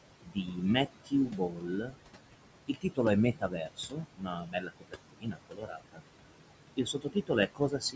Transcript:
di Matthew Ball. Il titolo è Metaverso, una bella copertina colorata il sottotitolo è Cosa